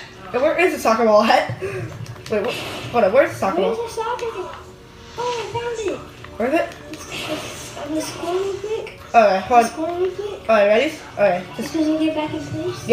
at? Where is the soccer ball at? Wait, what, hold on, where's the soccer where's ball? Where's the soccer ball? Where is it? on the scoring click. Alright, hold on. Scoring click. Alright, ready? Alright. Just so you get back in place?